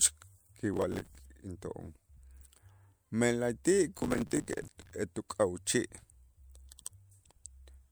kiwa'lik into'on, men la'ayti' kumentik et- etu ka' uchi',